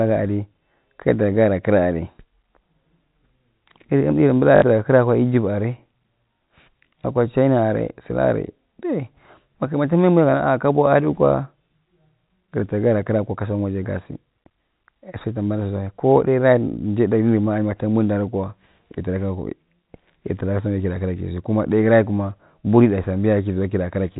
laagae adi gaa tra gaa laa kira aray iri mea bula taala kiraa kwa egypt aray auw chaina aray sula aray mataambi nukanaa kabiva di kwa gi tra gala mwa kiraa kwa kasan waje gaasi ko dai rigt tda jeada ninigi ma tambi bunda lak kwa itraa kwo ita tra kira kisi ko kuma right guma buri tda sambiyaye kilaa kiraa